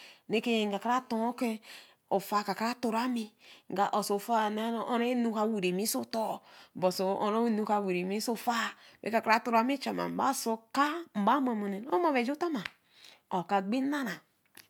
reke nga kra ke ofaa ka kra tora mi aga aso ofaa nee oh reke enu ka kra werri mi oso tor-ɛh boso oh ɛke nnu ka werri mi oso ofaa reba-si-oka reba momini romo be ju tonma a õw ka gbi nara